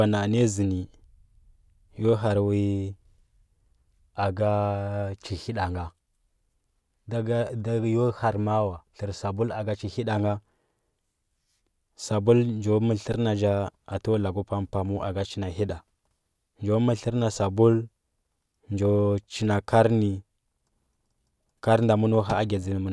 na, a nay a zandd yo har ivi aka chi həda ga da yo har ma wa sabul aka chi hvda ga sabul njo mər tlər na cha atəwa laku pam pam aka chi na həda njo mər tlər na sabul njo chinna kar nə kar nda məno in a dzsn mən